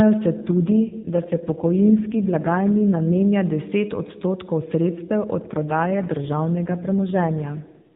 se tudi, da se pokojninski blagajni namenja deset odstotkov sredstev od prodaje državnega premoženja.